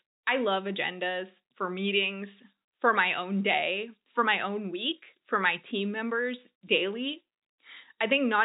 I love agendas for meetings, for my own day, for my own week, for my team members daily. I think not